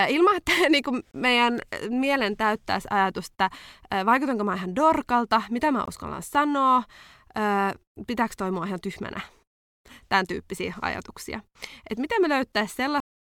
ilman, että niin kuin meidän mielen täyttäisi ajatusta, että vaikutanko mä ihan dorkalta, mitä mä uskallan sanoa, öö, pitääkö toi mua ihan tyhmänä? Tämän tyyppisiä ajatuksia. Et miten me löytäisiin sellaisia